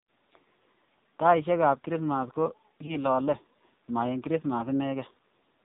Taeshek ab krismas ko kilale ma eng krismas